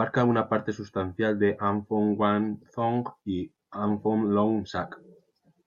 Abarca una parte sustancial de Amphoe Wang Thong, y Amphoe Lom Sak.